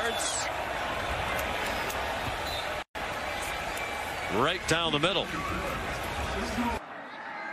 yards. Right down the middle.